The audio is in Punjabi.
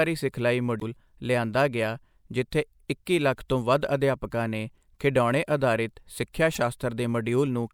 ਸਿਖਲਾਈ ਮੋਡੀਊਲ ਲਿਆਂਦਾ ਗਿਆ ਜਿੱਥੇ ਇੱਕੀ ਲੱਖ ਤੋਂ ਵੱਧ ਅਧਿਆਪਕਾਂ ਨੇ ਖਿਡੌਣੇ ਅਧਾਰਿਤ ਸਿੱਖਿਆ ਸ਼ਾਸਤਰ ਦੇ ਮਾਡਿਊਲ ਨੂੰ